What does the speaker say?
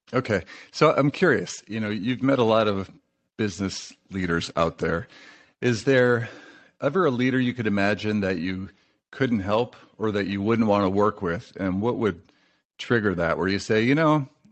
okay, so I'm curious. You know, you've met a lot of business leaders out there. Is there ever a leader you could imagine that you couldn't help or that you wouldn't want to work with, and what would trigger that? Where you say, you know,